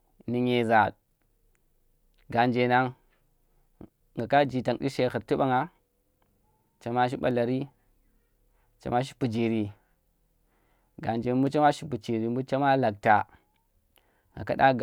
ndu nyeeza, ngga nje nang nga ka nji tang ɗi she khurti manang chem a shi mbalari chema shi pujiri ngga nje mbu chema shi pujiri chema lakhta nga kada